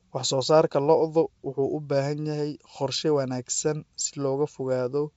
Wax soo saarka lo'du wuxuu u baahan yahay qorshe wanaagsan si looga fogaado